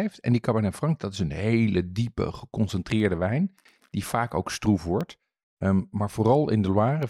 heeft. En die Cabernet Franc, dat is een hele diepe, geconcentreerde wijn. Die vaak ook stroef wordt. Ehm, maar vooral in de Loire